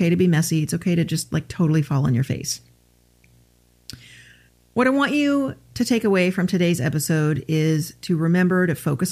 to be messy. It's okay to just like totally fall on your face. What I want you to take away from today's episode is to remember to focus